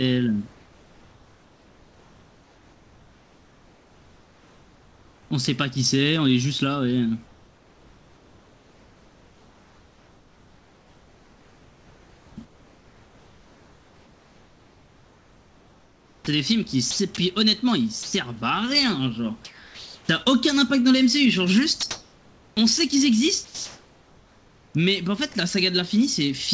Marvel, on sait pas qui c'est, on est juste là, ouais. C'est des films qui, puis honnêtement, ils servent à rien, genre. Ça a aucun impact dans le MCU, genre juste, on sait qu'ils existent, mais bah, en fait, la saga de l'infini, c'est fini,